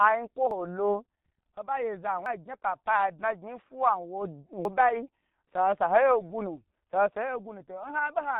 ayinkwa ho abagye wowa yan tna papa ya tna nfuwa nwo ba yi sa sa yi gu nu to nta bo hala